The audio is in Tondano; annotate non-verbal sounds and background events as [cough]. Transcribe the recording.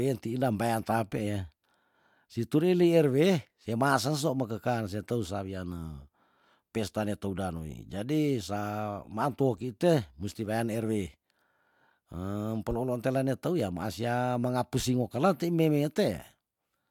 ntiila mbeyan pa ape ya si turi li rw sea measeng sua makekan se teu sa wiane pesta ne tou dano yi jadi sa matoeki te mesti wean rw [hesitation] peloolan tela ne teu yah maasia menga pusing mo kelar teimeme te